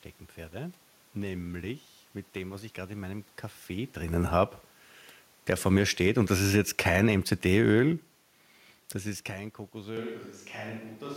Steckenpferde, nämlich mit dem, was ich gerade in meinem Kaffee drinnen habe, der vor mir steht. Und das ist jetzt kein MCD-Öl, das ist kein Kokosöl, das ist keine Butter,